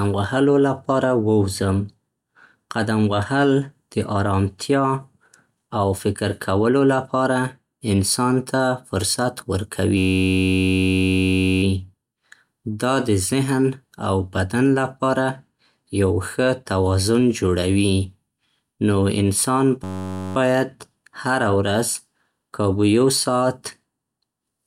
وهلو لپاره ووځم. قدم وهل د آرامتیا او فکر کولو لپاره انسان ته فرصت ورکوي. دا د ذهن او بدن لپاره یو ښه توازن جوړوي. نو انسان بايد هره ورځ کابو يو ساعت